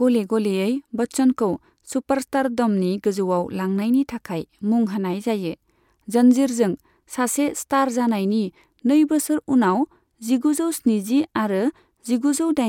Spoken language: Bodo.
गले गलेयै बच्चनखौ सुपारस्टारडमनि गोजौआव लांनायनि थाखाय मुं होनाय जायो, जन्जीरजों सासे स्टार जानायनि नै बोसोर उनाव जिगुजौ स्निजि आरो जिगुजौ